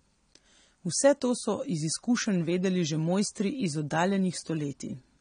Vse to so iz izkušenj vedeli že mojstri iz oddaljenih stoletij.